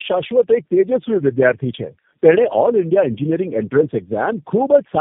શાશ્વત એક તેજસ્વી વિદ્યાર્થી છે! તેણે all India engineering entrance exam ખૂબ જ